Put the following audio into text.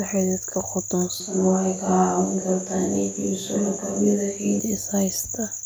xididka qotonsan waxay kaa caawin kartaa inay jebiso lakabyada ciidda is haysta.